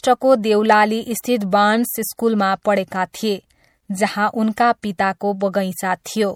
देवलालीस्थित Barnes स्कुलमा पढेका थिए, जहाँ उनका पिताको बगैँचा थियो।